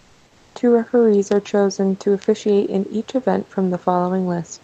Two referees are chosen to officiate in each event, from the following list.